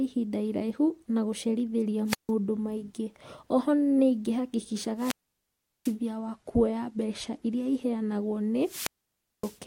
ihinda iraihu, na gũcerithĩria maũndũ maingĩ. Oho nĩ ingĩ hakikisha ga wa mbeca iria ciheyanagwo cia